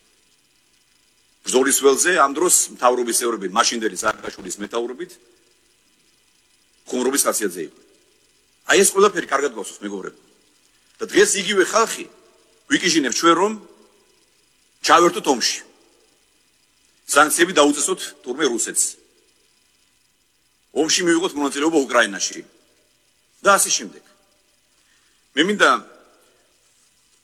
ბრძოლის ველზე ამ დროს მთავრობის წევრები მაშინდელი სააკაშვილის მეტაურობით ხუმრობის ხასიათზე იყვნენ. აი ეს ყველაფერი კარგად გავსოს მეგობრებო. და დღეს იგივე ხალხი ვიკიჟინებს ჩვენ რომ ჩავერთოთ ომში. სანქციები დაუწესოთ თურმე რუსეთს. ომში მივიღოთ მონაწილეობა უკრაინაში. და ასე შემდეგ. მე მინდა